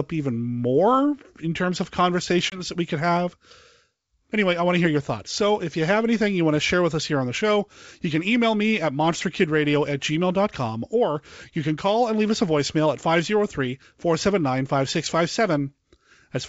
up even more in terms of conversations that we could have. Anyway, I want to hear your thoughts. So if you have anything you want to share with us here on the show, you can email me at monsterkidradio at gmail.com or you can call and leave us a voicemail at 503-479-5657. That's